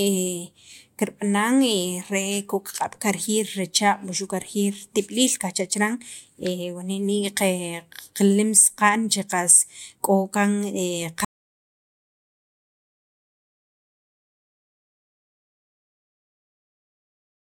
rii' kirb'anan ko'qq'ab' kirjiyij rechaq' wuxu' kirjiyij ritib'iliil qajcha' chiran, wani' ne qilin saqa'n che qas k'o kaan